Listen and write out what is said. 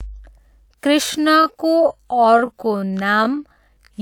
कृष्णको अर्को नाम